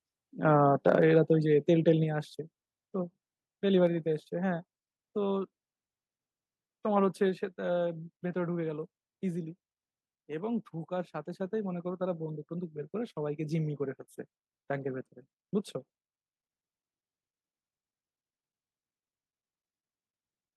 আহ, তা- এরা তো ওই যে তেল টেল নিয়ে আসছে তো ডেলিভারি দিতে এসছে হ্যাঁ তো তোমার হচ্ছে সে আহ, ভেতরে ঢুকে গেল ইজিলি এবং ঢুকার সাথে সাথেই মনে করো তারা বন্দুক টন্দুক বের করে সবাইকে জিম্মি করে ফেলছে ব্যাংকের ভেতরে বুঝছো